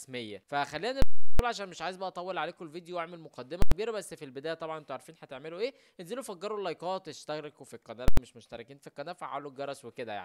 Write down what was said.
رسميه فخلينا طول عشان مش عايز بقى اطول عليكم الفيديو واعمل مقدمه كبيره بس في البدايه طبعا انتوا عارفين هتعملوا ايه انزلوا فجروا اللايكات اشتركوا في القناه لو مش مشتركين في القناه فعلوا الجرس وكده يعني